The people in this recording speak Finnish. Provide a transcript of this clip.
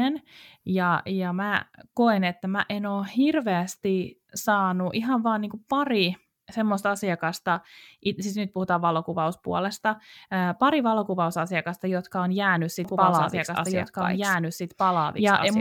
Ja, ja mä koen, että mä en ole hirveästi saanut ihan vaan niin pari semmoista asiakasta, siis nyt puhutaan valokuvauspuolesta, pari valokuvausasiakasta, jotka on jäänyt sitten palaaviksi asiakkaiksi. Ja, ja